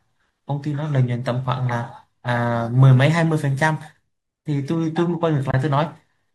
công ty nó lợi nhuận tầm khoảng là à, mười mấy hai mươi phần trăm thì tôi tôi quay ngược lại tôi nói